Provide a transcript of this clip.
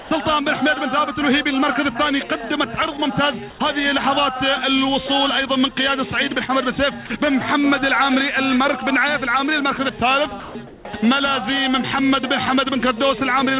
سلطان بن حميد بن ثابت الوهيبي المركز الثاني قدمت عرض ممتاز هذه لحظات الوصول أيضا من قيادة سعيد بن حمد بن سيف بن محمد العامري المرك بن عيف العامري المركز الثالث ملازيم محمد بن حمد بن كردوس العامري